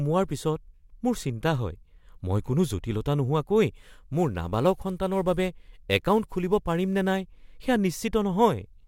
সোমোৱাৰ পিছত মোৰ চিন্তা হয়, মই কোনো জটিলতা নোহোৱাকৈ মোৰ নাবালক সন্তানৰ বাবে একাউণ্ট খুলিব পাৰিম নে নাই সেয়া নিশ্চিত নহয়।